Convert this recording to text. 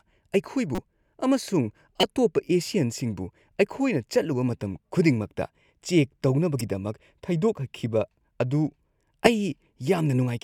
ꯑꯩꯈꯣꯏꯕꯨ ꯑꯃꯁꯨꯡ ꯑꯇꯣꯞꯄ ꯑꯦꯁꯤꯌꯟꯁꯤꯡꯕꯨ ꯑꯩꯈꯣꯏꯅ ꯆꯠꯂꯨꯕ ꯃꯇꯝ ꯈꯨꯗꯤꯡꯃꯛꯇ ꯆꯦꯛ ꯇꯧꯅꯕꯒꯤꯗꯃꯛ ꯊꯩꯗꯣꯛꯈꯤꯕ ꯑꯗꯨ ꯑꯩ ꯌꯥꯝꯅ ꯅꯨꯡꯉꯥꯏꯈꯤꯗꯦ꯫